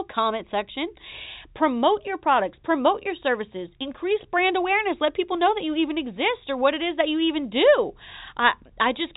comment section. Promote your products, promote your services, increase brand awareness, let people know that you even exist or what it is that you even do. I, I just